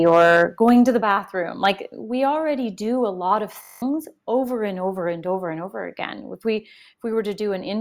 or going to the bathroom. Like we already do a lot of things over and over and over and over again. If we if we were to do an